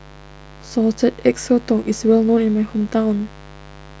Salted Egg Sotong is well known in my hometown